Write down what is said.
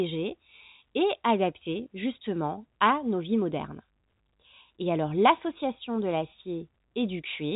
légers et adaptés justement à nos vies modernes. Et alors l'association de l'acier et du cuir